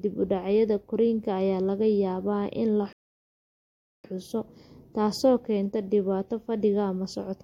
dib-u-dhacyada korriinka ayaa laga yaabaa in la xuso, taasoo keenta dhibaato fadhiga ama socodka.